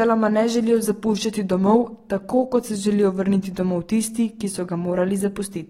načeloma ne želijo zapuščati domov, tako kot se želijo vrniti domov tisti, ki so ga morali zapustiti.